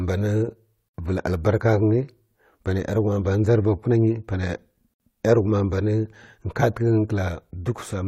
mbanə vəl albarka ghə nyi panə yanishun mban za rə va punə nyi panə yavighum mban hika təkəghə nyi a kla duk wsa